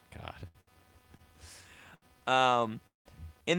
God. Um, and